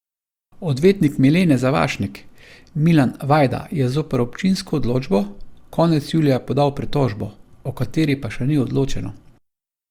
Odvetnik Milene Zavašnik, Milan Vajda je zoper občinsko odločbo, konec julija podal pritožbo, o kateri pa še ni odločeno.